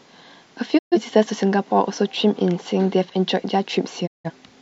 A few visitors to Singapore also chimed in saying they've enjoyed their trips here